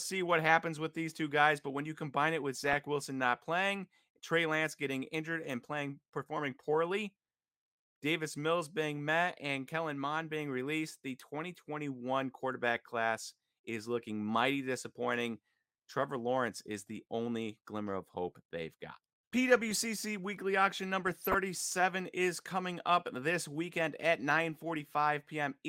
see what happens with these two guys, but when you combine it with Zach Wilson not playing, Trey Lance getting injured and playing performing poorly, Davis Mills being met and Kellen Mond being released, the 2021 quarterback class is looking mighty disappointing. Trevor Lawrence is the only glimmer of hope they've got. PWCC weekly auction number 37 is coming up this weekend at 9:45 p.m.